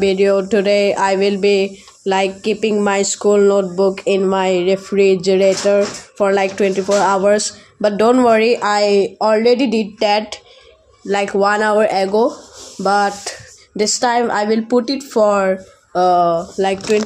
video today i will be like keeping my school notebook in my refrigerator for like 24 hours but don't worry i already did that like one hour ago but this time i will put it for uh, like